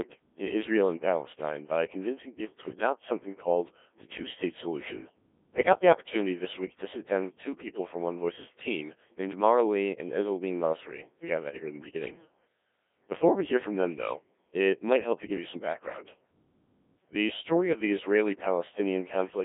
in Israel and Palestine by convincing people to adopt something called the two state solution. I got the opportunity this week to sit down with two people from One Voice's team named Mara Lee and Ezeldine Masri, the guy that you heard in the beginning. Before we hear from them, though, it might help to give you some background. The story of the Israeli Palestinian conflict